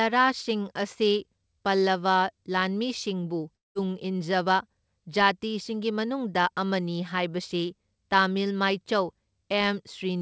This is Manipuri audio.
ꯄꯥꯂꯔꯁꯤꯡ ꯑꯁꯤ ꯄꯜꯂꯕ ꯂꯥꯟꯃꯤꯁꯤꯡꯕꯨ ꯇꯨꯡꯏꯟꯖꯕ ꯖꯥꯇꯤꯁꯤꯡꯒꯤ ꯃꯅꯨꯡꯗ ꯑꯃꯅꯤ ꯍꯥꯏꯕꯁꯤ ꯇꯥꯃꯤꯜ ꯃꯥꯏꯆꯧ ꯑꯦꯝ꯬